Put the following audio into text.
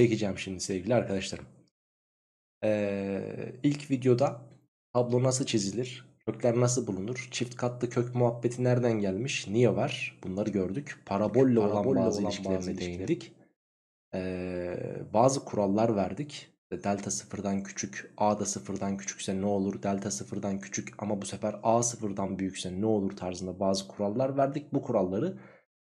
çekeceğim şimdi sevgili arkadaşlarım. Ee, ilk videoda tablo nasıl çizilir, kökler nasıl bulunur, çift katlı kök muhabbeti nereden gelmiş, niye var bunları gördük. Parabolle olan bazı ilişkilerine değindik e, bazı kurallar verdik. Delta sıfırdan küçük, a da sıfırdan küçükse ne olur? Delta sıfırdan küçük ama bu sefer a sıfırdan büyükse ne olur tarzında bazı kurallar verdik. Bu kuralları